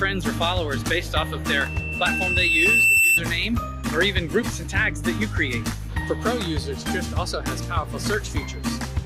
friends or followers based off of their platform they use, the username, or even groups and tags that you create. For pro users, Dryft also has powerful search features.